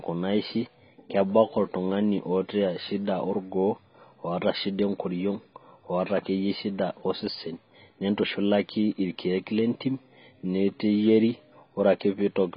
kuna aishi kebak oltungani oota shida orgoo, oota shida enkoriong',oota akeyie shida osesen, nintushulaki irkeek lentim. neyieri ore ake pee itokitok,